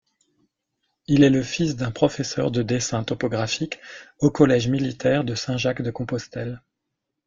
Il est le fils d'un professeur de dessin topographique au collège militaire de Saint-Jacques-de-Compostelle.